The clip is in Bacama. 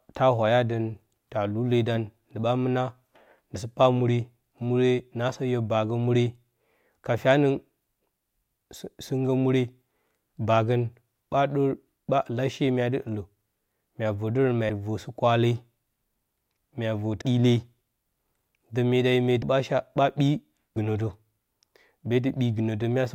ta wayadə, ta lu leedan, dɨ ɓa mɨna no'a sɨ paa muure muure, naasə ryo baagə muure ka fyanəg sɨn sɨnggə, muure, baagə, ɓa ɗər, ɓa ɨla she mya dɨ ɨlə, mya vək dərə, mya dɨ vərdə st-kwale, mya da vər ɗɨlee, də də myee da yo mee ɓa shea, ɓa bi gɨnətə. beetɨ ɓi gɨnətə, mya sɨ